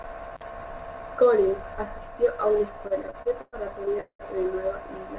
Collins asistió a una escuela preparatoria de Nueva